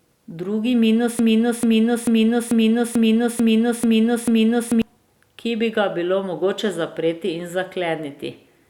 Drugi minus ki bi ga bilo mogoče zapreti in zakleniti.